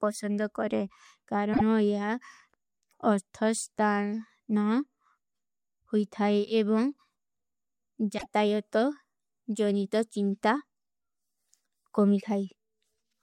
ପସଂଦ କରେ, କାରଣୋଂ ଯା ଅର୍ଥସ୍ତାଲ ନ ହୁଈ ଥାଈ ଏବଂ ଜାତାଯତ ଜୋନୀତ ଚିଂତା କୁମୀ ଥାଈ।